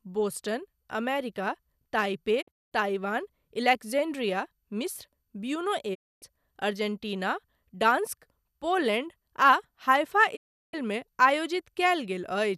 Boston, America, Taipei, Taiwan, Alexandria, मिस्र, Buenos Aires, Argentina, Gdansk, Poland, आ Haifa मे आयोजित कयल गेल अछि।